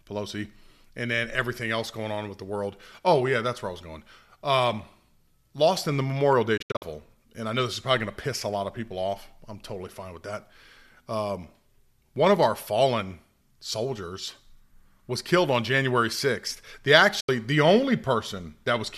Pelosi, and then everything else going on with the world. Oh yeah, that's where I was going. Um, lost in the Memorial Day shuffle, and I know this is probably going to piss a lot of people off I'm totally fine with that. Um, one of our fallen soldiers was killed on January 6th. The actually the only person that was